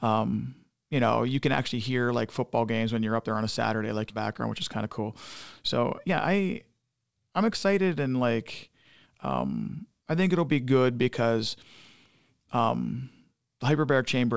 Um, you know, you can actually hear like football games when you're up there on a Saturday, like background, which is kind of cool. So yeah, I, I'm excited and like, um, I think it'll be good because, um, the hyperbaric chamber